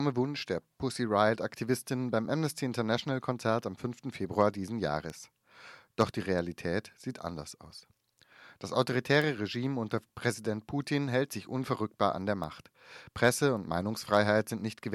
Wunsch der Pussy Riot-Aktivistin beim Amnesty International-Konzert am 5. Februar diesen Jahres. Doch die Realität sieht anders aus. Das autoritäre Regime unter Präsident Putin hält sich unverrückbar an der Macht. Presse und Meinungsfreiheit sind nicht